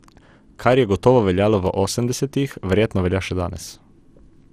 Kar je gotovo veljalo v osemdesetih, verjetno velja še danes.